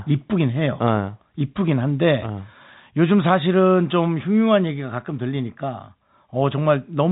이쁘긴 해요. 네. 이쁘긴 한데 네. 요즘 사실은 좀 흉흉한 얘기가 가끔 들리니까 어 정말 너무